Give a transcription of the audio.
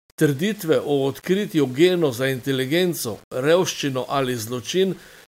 Trditve o odkritju genov za inteligenco, revščino ali zločin